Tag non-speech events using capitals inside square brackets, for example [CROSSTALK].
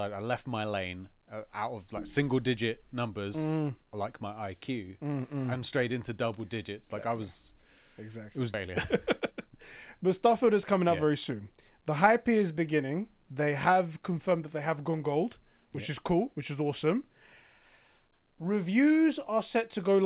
I left my lane uh, out of like single digit numbers, mm. like my IQ, Mm-mm. and straight into double digits. Exactly. Like I was, exactly, it was failure. but [LAUGHS] Starfield is coming out yeah. very soon. The hype is beginning. They have confirmed that they have gone gold, which yeah. is cool, which is awesome. Reviews are set to go